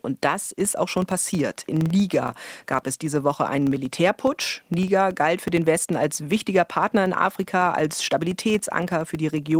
Und das ist auch schon passiert. In Niger gab es diese Woche einen Militärputsch. Niger galt für den Westen als wichtiger Partner in Afrika, als Stabilitätsanker für die Region.